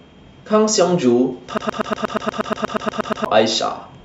Kang Siong Joo Tan Aishah